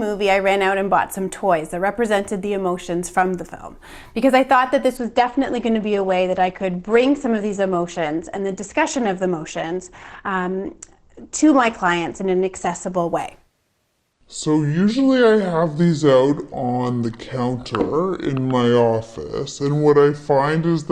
movie, I ran out and bought some toys that represented the emotions from the film because I thought that this was definitely going to be a way that I could bring some of these emotions and the discussion of the emotions um, to my clients in an accessible way. So usually I have these out on the counter in my office and what I find is